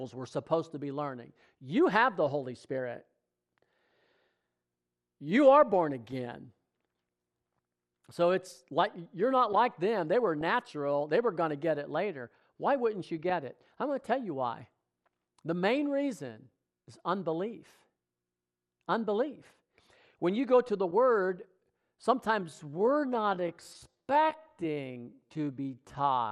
were supposed to be learning? You have the Holy Spirit, you are born again. So it's like you're not like them. They were natural, they were going to get it later. Why wouldn't you get it? I'm going to tell you why. The main reason is unbelief. Unbelief. When you go to the Word, sometimes we're not expecting to be taught.